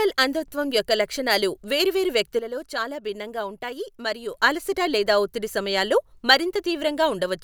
అంధత్వం యొక్క లక్షణాలు వేరు వేరు వ్యక్తులలో చాలా భిన్నంగా ఉంటాయి మరియు అలసట లేదా ఒత్తిడి సమయాల్లో మరింత తీవ్రంగా ఉండవచ్చు.